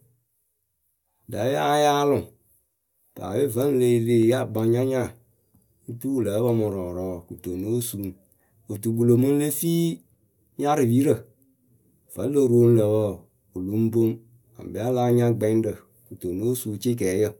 lǝ̌ yáa yaalɨ ŋwʊ, paape vǝ́ le yi leh yee akpaŋnyanyaa, oturu wɨ lǝ́ǝ pǝ mɨ rɔɔrɔɔ kɨto nóo suu ŋwu otukpɨlo mɨŋ le fii nyarɨpirǝ, vǝ́ lo roŋ lǝ̈ wɔɔ, wɨ lɨŋ poŋ aɖɛ a láa nya gbɛŋɖǝ kɨto nóo suu cɩkɛɛyǝ